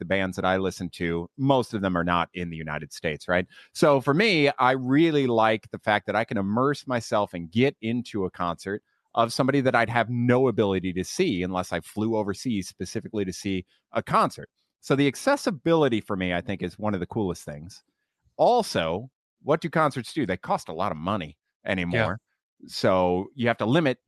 the bands that I listen to, most of them are not in the United States, right? So for me, I really like the fact that I can immerse myself and get into a concert of somebody that I'd have no ability to see unless I flew overseas specifically to see a concert. So the accessibility for me, I think, is one of the coolest things. Also, what do concerts do? They cost a lot of money anymore. So you have to limit